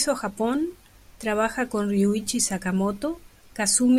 a Japón, trabaja con Ryuichi Sakamoto, Kazumi